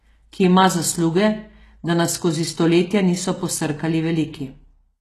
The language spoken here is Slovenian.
Ki ima zasluge, da nas skozi stoletja niso posrkali veliki.